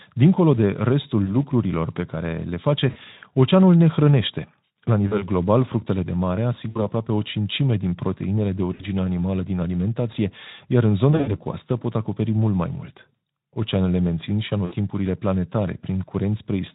Dincolo de restul lucrurilor pe care le face, oceanul ne hrănește. La nivel global, fructele de mare asigură aproape o cincime din proteinele de origine animală din alimentație, iar în zonele de coastă pot acoperi mult mai mult. Oceanele mențin și anotimpurile planetare prin curenți